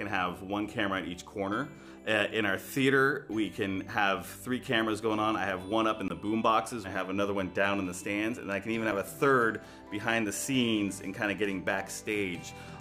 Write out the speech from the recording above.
can have one camera at each corner. Uh, in our theater, we can have three cameras going on. I have one up in the boom boxes. I have another one down in the stands and I can even have a third behind the scenes and kind of getting backstage